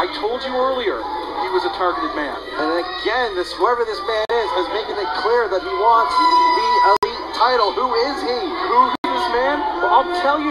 I told you earlier, he was a targeted man. And again, this whoever this man is is making it clear that he wants the elite title. Who is he? Who is this man? Well, I'll tell you